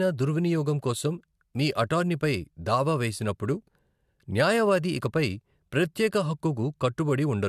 దుర్వినియోగం కోసం మీ అటార్నీపై దావా వేసినప్పుడు, న్యాయవాది ఇకపై ప్రత్యేక హక్కుకు కట్టుబడి ఉండరు.